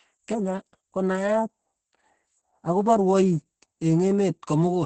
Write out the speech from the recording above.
Kenya konayat akopa rwaik eng' emet komukul.